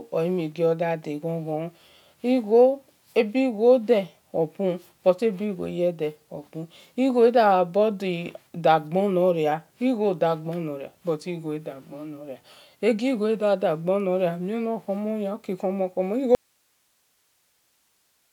emie gio da de ghon-ghon igho-ebi igho de obu but ebi-igho ye de-obu igho gha sabi dagbon nor ria igho dagho nor ria buti egi gho da-dagbon noria amie nor khomoni oki khomo khomo igho ni